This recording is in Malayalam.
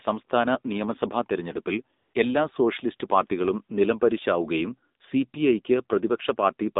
സംസ്ഥാന നിയമസഭാ തെരഞ്ഞെടുപ്പിൽ എല്ലാ സോഷ്യലിസ്റ്റ് പാർട്ടികളും നിലംപരിശാവുകയും സിപിഐക്ക് പ്രതിപക്ഷ പാർട്ടി